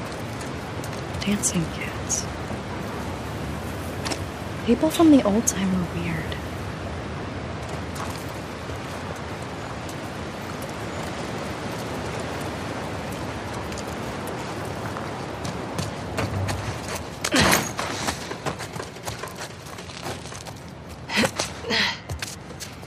Dancing cats. People from the old time were weird.